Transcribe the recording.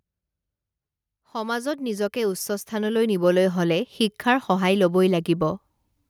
সমাজত নিজকে উচ্চ স্থানলৈ নিবলৈ হলে শিক্ষাৰ সহায় লবই লাগিব